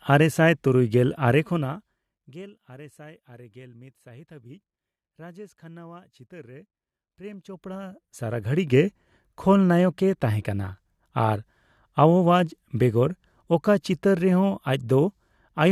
ᱟᱨᱮᱥᱟᱭ ᱛᱩᱨᱩᱭᱜᱮᱞ ᱟᱨᱮ ᱠᱷᱚᱱᱟᱜ ᱜᱮᱞ ᱟᱨᱮᱥᱟᱭ ᱟᱨᱮᱜᱮᱞ ᱢᱤᱛ ᱥᱟᱦᱤᱛ ᱦᱟᱹᱵᱤᱡ ᱨᱟᱡᱮᱥ ᱠᱷᱟᱱᱱᱟᱣᱟᱜ ᱪᱤᱛᱟᱹᱨ ᱨᱮ, ᱯᱨᱮᱢ ᱪᱳᱯᱲᱟ ᱥᱟᱨᱟᱜᱷᱟᱲᱤ ᱜᱮ ᱠᱷᱚᱞ ᱱᱟᱭᱚᱠ ᱮ ᱛᱟᱦᱮᱸ ᱠᱟᱱᱟ ᱟᱨ ᱟᱣᱳᱣᱟᱡᱽ ᱵᱮᱜᱚᱨ ᱚᱠᱟ ᱪᱤᱛᱟᱹᱨ ᱨᱮᱦᱚᱸ ᱟᱡᱫᱚ